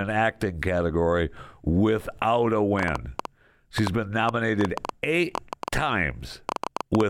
an acting category without a win. She's been nominated eight times